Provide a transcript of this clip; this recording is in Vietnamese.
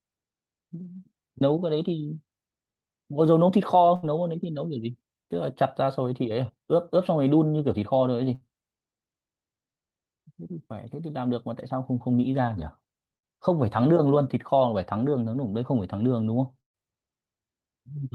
nấu cái đấy thì bao giờ nấu thịt kho nấu cái đấy thì nấu kiểu gì tức là chặt ra rồi thì ấy à, ướp ướp xong rồi đun như kiểu thịt kho rồi ấy gì phải thế thì làm được mà tại sao không không nghĩ ra nhỉ không phải thắng đường luôn thịt kho là phải thắng đường thắng đường đấy không phải thắng đường đúng không